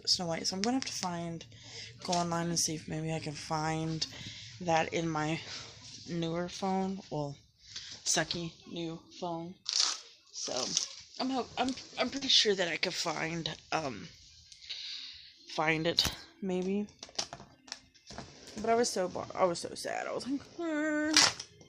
Snow White. So I'm gonna have to find go online and see if maybe I can find that in my newer phone. Well, sucky new phone. So I'm hope, I'm I'm pretty sure that I could find um find it maybe. But I was so bar- I was so sad. I was like,